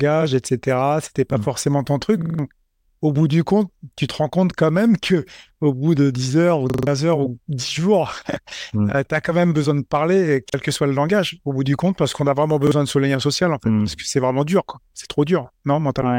langage, etc. C'était pas mmh. forcément ton truc, donc au bout du compte, tu te rends compte quand même que au bout de 10 heures ou de 15 heures ou 10 jours, mmh. tu as quand même besoin de parler, quel que soit le langage, au bout du compte, parce qu'on a vraiment besoin de ce lien social, en fait, mmh. parce que c'est vraiment dur, c'est trop dur, non, mentalement